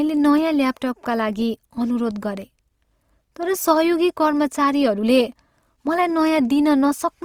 मैले नयाँ ल्यापटपका लागि अनुरोध गरेँ तर सहयोगी कर्मचारीहरूले मलाई नयाँ दिन नसक्ने